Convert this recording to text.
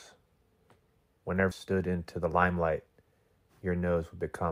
Whenever stood into the limelight, your nose would become